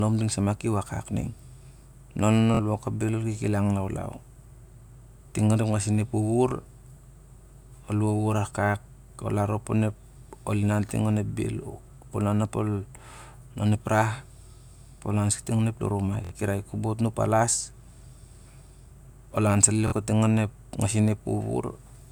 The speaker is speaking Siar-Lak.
faliaow ding samah ki wakak niag. Na ol wok ap bel u kikilang laulau ting onep ngasin ep wuwur, ol wuwur akak, ol argo ol unan tin kating cap belo ap ol inan onep ran ap ol inan kating onep lon rumai.